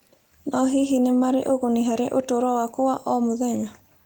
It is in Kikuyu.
No hihi nĩ marĩ ũguni harĩ ũtũũro waku wa o mũthenya?